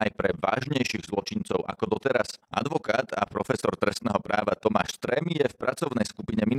aj pre vážnejších zločincov ako doteraz. Advokát a profesor trestného práva Tomáš Trémy je v pracovnej skupine